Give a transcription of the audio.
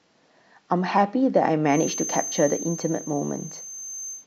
I'm happy that I managed to capture the intimate moment